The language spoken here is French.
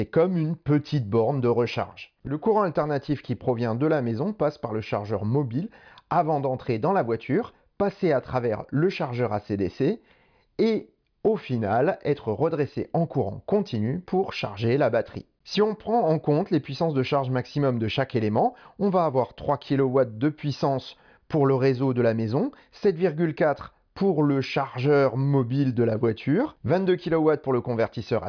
comme une petite borne de recharge. Le courant alternatif qui provient de la maison passe par le chargeur mobile avant d'entrer dans la voiture, passer à travers le chargeur ACDC et au final être redressé en courant continu pour charger la batterie. Si on prend en compte les puissances de charge maximum de chaque élément, on va avoir 3 kW de puissance pour le réseau de la maison, 7,4 pour le chargeur mobile de la voiture, 22 kW pour le convertisseur